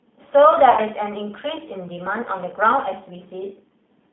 so there is an increase in demand on the ground as we see